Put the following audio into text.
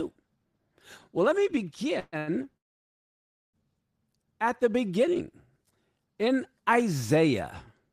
Well, let me begin at the beginning in Isaiah